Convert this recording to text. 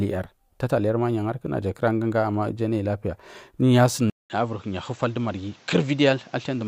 tatalinma yu angari naja kura kuranga ku iju anayi lapiya yu ivin hufal du marghi kul ivi gul athai ndur